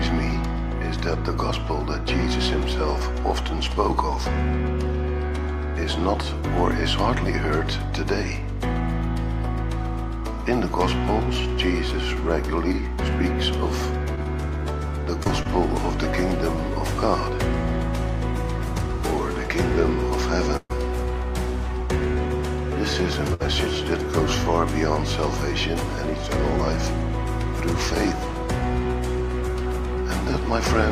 me is that the gospel that Jesus himself often spoke of is not or is hardly heard today. In the Gospels, Jesus regularly speaks of gospel of the kingdom of God or the kingdom of heaven. This is a message that goes far beyond salvation and eternal life through faith. And that, my friends,